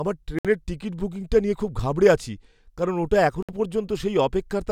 আমার ট্রেনের টিকিট বুকিংটা নিয়ে খুব ঘাবড়ে আছি, কারণ ওটা এখনও পর্যন্ত সেই অপেক্ষার